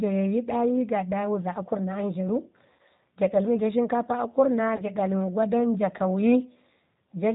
ja yayi ɗayi gaaɗa wuza akurna amzhara, ja ɗalmi jo shimkapa akurrna ja ɗalmi gwadanu ja kauyi ja